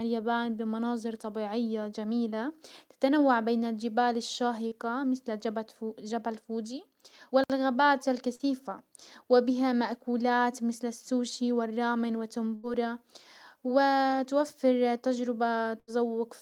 اليابان بمنازر طبيعية جميلة، تتنوع بين الجبال الشاهقة مسل جبل جبل فودي والغابات الكثيفة، وبها مأكولات مثل السوشي والرامن وتنبورة وتوفر تجربة تزوق